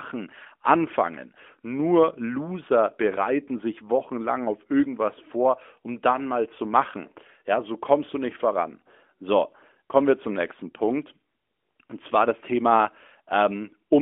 machen, anfangen. Nur Loser bereiten sich wochenlang auf irgendwas vor, um dann mal zu machen. Ja, so kommst du nicht voran. So, kommen wir zum nächsten Punkt. Und zwar das Thema ähm,